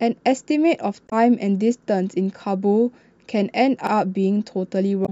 an estimate of time and distance in Kabul can end up being totally wrong